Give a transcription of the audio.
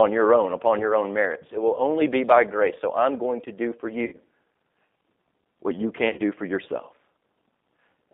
on your own, upon your own merits. It will only be by grace. So I'm going to do for you what you can't do for yourself.